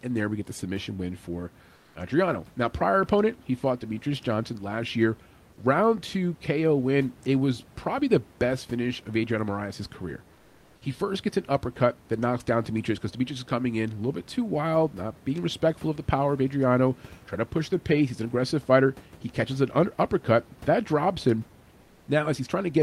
and there we get the submission win for Adriano. Now, prior opponent, he fought Demetrious Johnson last year. Round two KO win. It was probably the best finish of Adriano Moraes' career. He first gets an uppercut that knocks down Demetrious because Demetrious is coming in a little bit too wild, not being respectful of the power of Adriano, trying to push the pace. He's an aggressive fighter. He catches an uppercut that drops him now, as he's trying to get